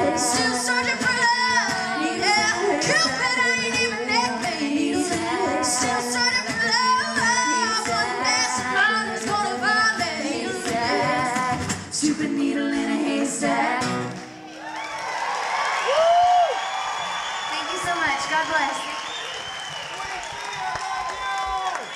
haystack. God bless.